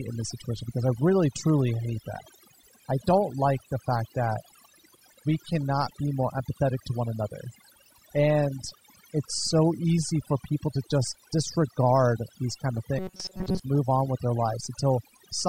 in this situation because I really truly hate that. I don't like the fact that we cannot be more empathetic to one another. And it's so easy for people to just disregard these kind of things and just move on with their lives until